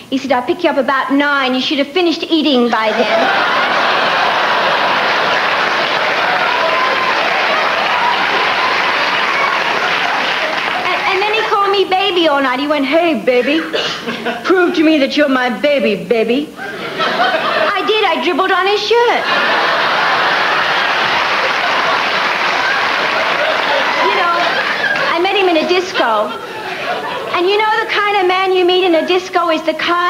He said, I'll pick you up about nine. You should have finished eating by then. night, he went, hey, baby, prove to me that you're my baby, baby. I did. I dribbled on his shirt. You know, I met him in a disco. And you know the kind of man you meet in a disco is the kind